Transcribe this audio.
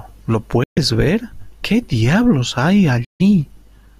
¿ lo puedes ver ?¿ qué diablos hay allí ?